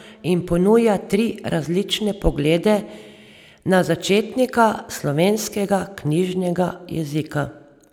in ponuja tri različne poglede na začetnika slovenskega knjižnega jezika.